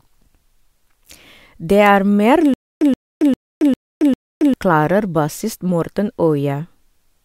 Det er mer forklarer bassist Morten Øya.